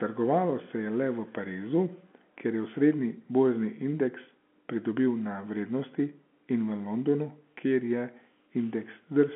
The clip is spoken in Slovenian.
Trgovalo se je le v Parizu, kjer je osrednji borzni indeks pridobil na vrednosti, in v Londonu, kjer je indeks zdrsnil.